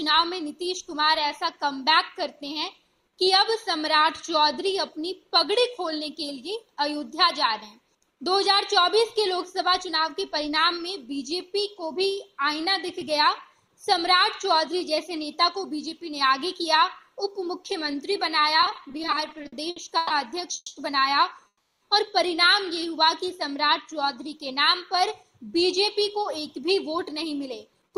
चुनाव में नीतीश कुमार ऐसा कम करते हैं कि अब सम्राट चौधरी अपनी पगड़ी खोलने के लिए अयोध्या जा रहे हैं 2024 के लोकसभा चुनाव के परिणाम में बीजेपी को भी आईना दिख गया सम्राट चौधरी जैसे नेता को बीजेपी ने आगे किया उप मुख्यमंत्री बनाया बिहार प्रदेश का अध्यक्ष बनाया और परिणाम ये हुआ कि सम्राट चौधरी के नाम पर बीजेपी को एक भी वोट नहीं मिले